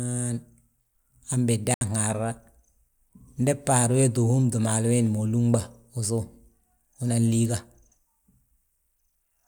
han bindan haarra, ndi bhaar we wéeti uhúmti maalu wiindi ma ulunɓa usów. Unan liiga,